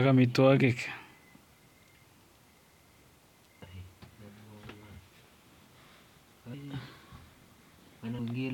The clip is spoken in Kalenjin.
amitwogik.